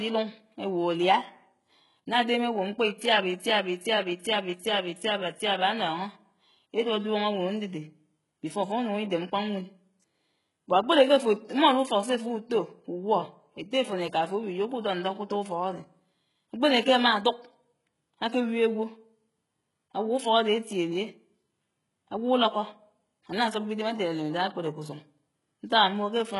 mód'íluñ éwohò áliá, ánádémé wòn mkpó ítiábá ítiábá ítiábá ítiábá ítiábá ítiábá ítiábá ánóñó, éduóduóñó duon ándédé before áfonuñó ááridéb mkpó ñwén, bót àkpéré ké áfo, mmódé ufók sé áfo w'utò ugwó étté áfo né éká áfo éwo íyò k'udóndó kutó ufók ádé. Kpéré ké ámáduk ákéwib ágwo, áwo ufók ádé átiélié? ágwo ulókó áná sóp'ídém ádiád élém ídáhá ákpéréké usuñ, nták ámòhò ké áfón